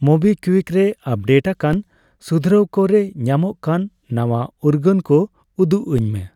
ᱢᱳᱵᱤᱠᱩᱣᱤᱠ ᱨᱮ ᱟᱯᱰᱮᱴᱟᱠᱟᱱ ᱥᱩᱫᱷᱨᱟᱹᱣ ᱠᱚᱨᱮ ᱧᱟᱢᱚᱜ ᱠᱟᱱ ᱱᱟᱣᱟ ᱩᱨᱜᱟᱹᱱ ᱠᱚ ᱩᱫᱩᱜ ᱟᱹᱧᱢᱮ